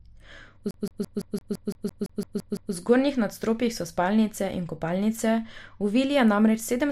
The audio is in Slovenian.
V zgornjih nadstropjih so spalnice in kopalnice, v vili je namreč sedem